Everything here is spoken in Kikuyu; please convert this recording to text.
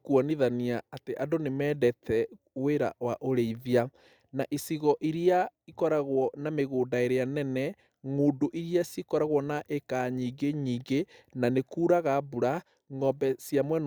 kuonithania atĩ andũ nĩ mendete wĩra wa ũrĩithia. Na icigo irĩa ikoragwo na mĩgũnda ĩrĩa nene, ng'ũndũ irĩa cikoragwo na ĩĩka nyingĩ nyingĩ, na nĩ kuuraga mbura, ng'ombe cia mwena